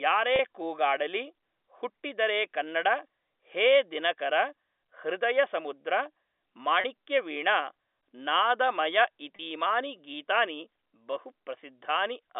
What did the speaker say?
यारे कूगाडलि, हुट्टिदरे कन्नड, हे दिनकर, हृदय समुद्र, माणिक्यवीणा, नादमय इतीमानि गीतानि बहुप्रसिद्धानि